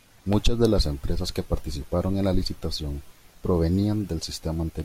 Muchas de las empresas que participaron en la licitación, provenían del sistema anterior.